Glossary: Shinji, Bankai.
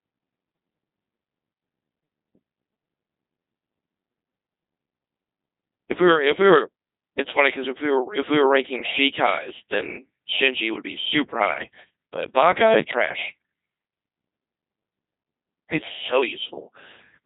If we were if we were, it's funny because if we were if we were ranking Shikai's, then Shinji would be super high, but Bankai trash. It's so useful.